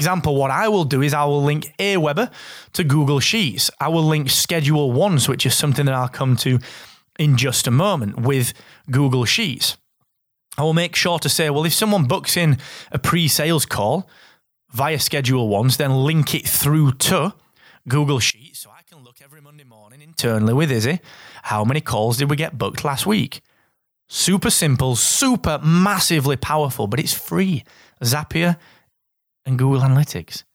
example, what I will do is I will link Aweber to Google Sheets. I will link Schedule Once, which is something that I'll come to in just a moment with Google Sheets. I will make sure to say, well, if someone books in a pre sales call via Schedule Once, then link it through to Google Sheets so I can look every Monday morning internally with Izzy how many calls did we get booked last week? Super simple, super massively powerful, but it's free. Zapier and Google Analytics,